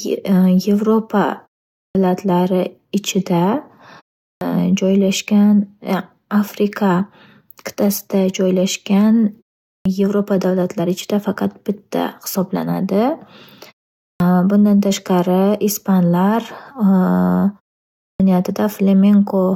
Evropa davlatlari ichida joylashgan afrika qit'asida joylashgan yevropa davlatlari ichida faqat bitta hisoblanad. Bundan tashqari ispanlar madaniyatida flemengodegan